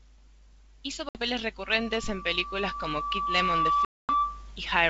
Hizo papeles recurrentes en películas como "Keith Lemon: The Film" y